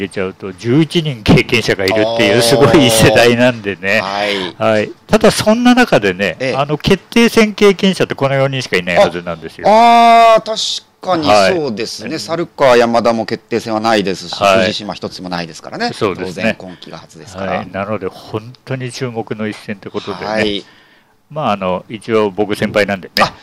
れちゃうと11人経験者がいるっていうすごい世代なんでね、はい、はい、ただそんな中でね、ええ、あの決定戦経験者ってこの4人しかいないはずなんですよ。あ確かにそうですね、猿、川、山田も決定戦はないですし、はい、藤島一つもないですからね、そうですね今季が初ですから、はい、なので本当に注目の一戦ということでね。はいまあ、あの一応僕先輩なんでね